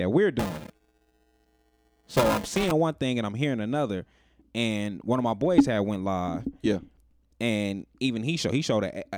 that we're doing it. So I'm seeing one thing and I'm hearing another. And one of my boys had went live. Yeah. And even he showed he showed an